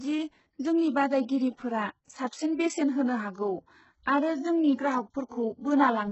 जोंनि बादायगिरिफोरा साबसिन बेसेन होनो हागौ आरो जोंनि ग्राहकफोरखौ बोना